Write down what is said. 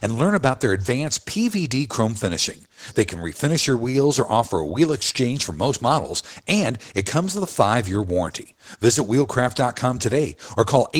and learn about their advanced PVD chrome finishing. They can refinish your wheels or offer a wheel exchange for most models, and it comes with a five year warranty. Visit wheelcraft.com today or call